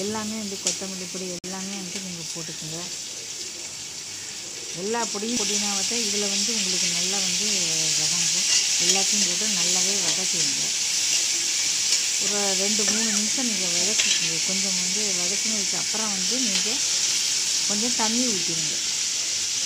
எல்லாமே வந்து கொத்தமல்லி பொடி எல்லாமே வந்து நீங்கள் போட்டுக்கோங்க எல்லா பொடியும் வந்து இதில் வந்து உங்களுக்கு நல்லா வந்து வதங்கும் எல்லாத்தையும் போட்டு நல்லாவே வதக்கிடுங்க ஒரு ரெண்டு மூணு நிமிஷம் நீங்கள் வதக்கிக்கோங்க கொஞ்சம் வந்து வதக்கினதுக்கு அப்புறம் வந்து நீங்கள் கொஞ்சம் தண்ணி ஊற்றிடுங்க